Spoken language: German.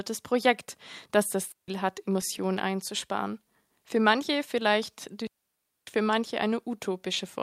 Projekt, das das Ziel hat, Emissionen einzusparen. Für manche vielleicht für manche eine utopische